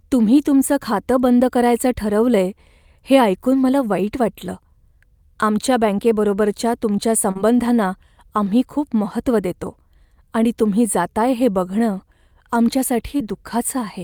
तुम्ही तुमचं खातं बंद करायचं ठरवलंय हे ऐकून मला वाईट वाटलं. आमच्या बँकेबरोबरच्या तुमच्या संबंधांना आम्ही खूप महत्त्व देतो आणि तुम्ही जाताय हे बघणं आमच्यासाठी दुःखाचं आहे.